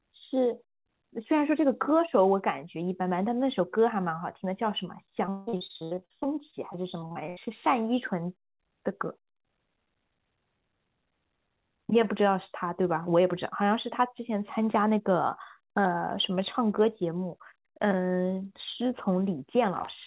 是虽然说这个歌手我感觉一般般，但那首歌还蛮好听的，叫什么《想你时风起》还是什么玩意儿？是单依纯的歌。你也不知道是他，对吧？我也不知道，好像是他之前参加那个呃什么唱歌节目，嗯，师从李健老师